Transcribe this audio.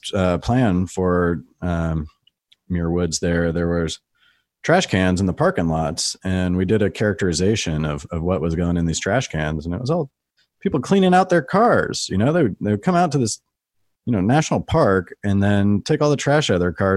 uh, plan for um, muir woods there there was trash cans in the parking lots and we did a characterization of, of what was going in these trash cans and it was all people cleaning out their cars you know they would, they would come out to this you know national park and then take all the trash out of their cars